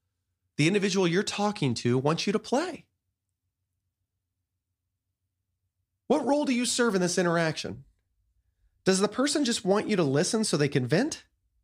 the individual you're talking to wants you to play. What role do you serve in this interaction? Does the person just want you to listen so they can vent?